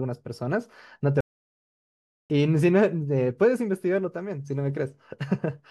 algunas personas, no te Y si no, eh, puedes investigarlo también, si no me crees.